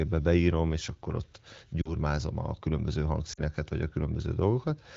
beírom, és akkor ott gyurmázom a különböző hangszíneket, vagy a különböző dolgokat.